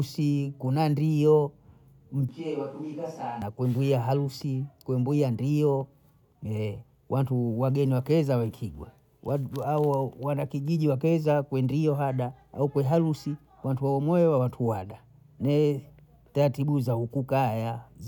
harusi kuna ndio mcheye watumika sana kumbwia harusi, kumbwia ndio wantu wageni wakieza waekigwa hao wanakijiji wakieza kwendio hada au kwe harusi, wantu waumwe wantu wada ne taratibu za huku kaya